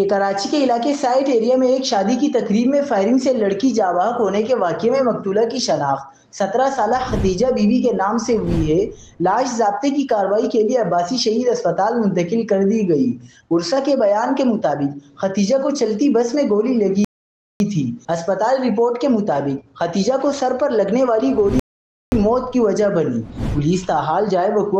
کہ کراچی کے علاقے سائٹ ایریا میں ایک شادی کی تقریب میں فائرنگ سے لڑکی کے واقعے میں مقتولہ کی شناخت سترہ سالہ بی بیوی کے نام سے ہوئی ہے لاش ضابطے کی کاروائی کے لیے عباسی شہید اسپتال منتقل کر دی گئی ورسا کے بیان کے مطابق خدیجہ کو چلتی بس میں گولی لگی تھی اسپتال رپورٹ کے مطابق خدیجہ کو سر پر لگنے والی گولی موت کی وجہ بنی پولیس تاحال جائے وقوع